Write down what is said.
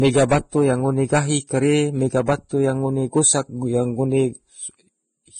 mega bato yang ngone gahi kare, mega bato yang ngone gosa